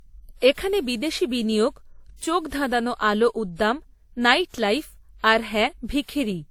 এখানে বিদেশি বিনিয়োগ চোখধাঁধানো আলো উদ্দাম নাইটলাইফ আর হ্যাঁ ভিখিরি